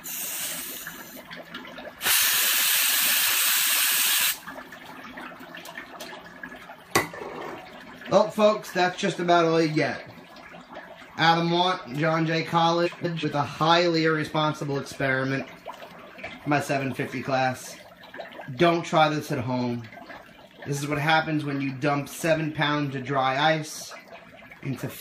Well, oh, folks, that's just about all you get. Adam Wandt, John Jay College, with a highly irresponsible experiment. My 750 class. Don't try this at home. This is what happens when you dump seven pounds of dry ice into